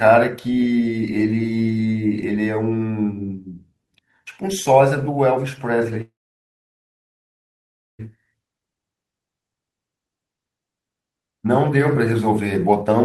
cara que ele ele é um tipo um sósia do Elvis Presley. Não deu para resolver. Botamos